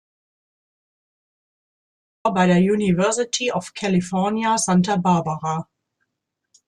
bei der University of California, Santa Barbara.